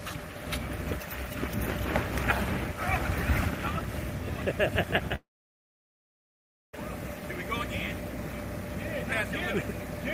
Here we go again. Yeah, Pass get Get